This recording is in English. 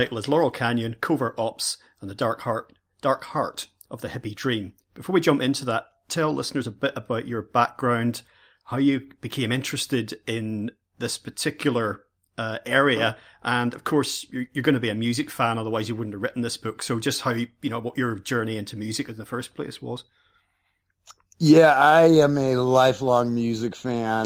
is Laurel Canyon, Covert Ops, and the Dark Heart, Dark Heart of the Hippie Dream. Before we jump into that, tell listeners a bit about your background, how you became interested in this particular uh, area. And of course, you're, you're, going to be a music fan, otherwise you wouldn't have written this book. So just how, you know, what your journey into music in the first place was. Yeah, I am a lifelong music fan.